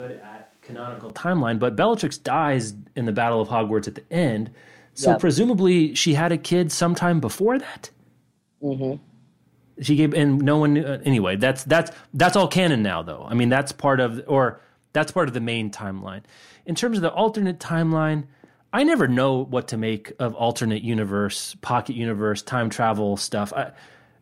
at canonical timeline, but Bellatrix dies in the Battle of Hogwarts at the end, so yep. presumably she had a kid sometime before that. Mm-hmm. She gave, and no one. Uh, anyway, that's that's that's all canon now, though. I mean, that's part of or that's part of the main timeline. In terms of the alternate timeline, I never know what to make of alternate universe, pocket universe, time travel stuff. I,